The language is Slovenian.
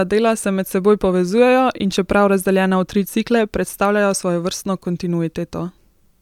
dela se med seboj povezujejo, in čeprav razdeljena v tri cikle, predstavljajo svojevrstno kontinuiteto.